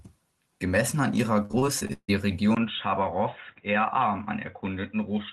Gemessen an ihrer Größe ist die Region Chabarowsk eher arm an erkundeten Rohstoffvorkommen.